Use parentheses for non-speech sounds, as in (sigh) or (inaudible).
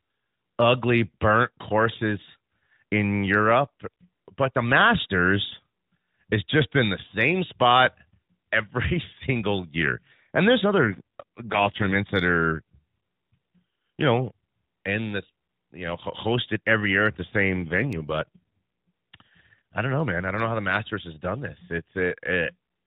ugly, burnt courses in Europe. But the Masters is just in the same spot every (laughs) single year. And there's other golf tournaments that are, you know, in this, you know, hosted every year at the same venue. But I don't know, man. I don't know how the Masters has done this. It's it, it